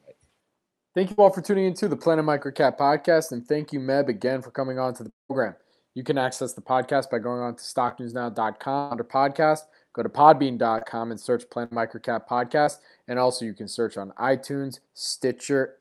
Thank you all for tuning in to the Planet Microcap podcast, and thank you, Meb, again for coming on to the program. You can access the podcast by going on to stocknewsnow.com under podcast, go to podbean.com and search Planet Microcap podcast, and also you can search on iTunes, Stitcher,